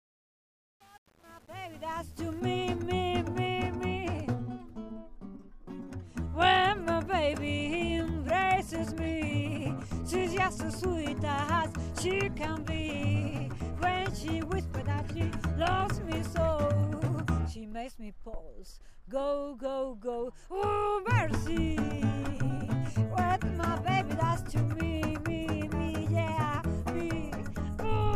what my baby does to me, me, me, me. When my baby embraces me. She's just so sweet, I she can be. When she whispered that she loves me so, she makes me pause. Go, go, go. Oh, mercy. What my baby does to me, me, me, yeah, me. Oh,